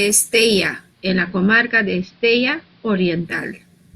Estella, en la Comarca de Estella Oriental.